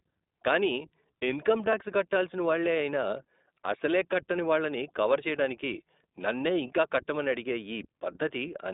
కానీ income tax కట్టాల్సిన వాళ్ళే అయినా, అసలే కట్టని వాళ్ళని కవర్ చేయడానికి నన్నే ఇంకా కట్టమని అడిగే ఈ పద్ధతి